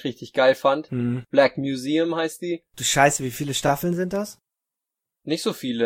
richtig geil fand. Mhm. Black Museum heißt die. Du Scheiße, wie viele Staffeln sind das? Nicht so viele.